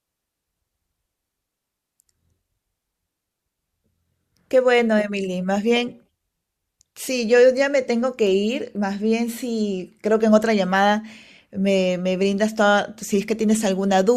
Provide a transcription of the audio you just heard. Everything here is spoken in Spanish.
qué bueno, Emily. Más bien, Sí, yo ya me tengo que ir. Más bien, si creo que en otra llamada me, me brindas toda, si es que tienes alguna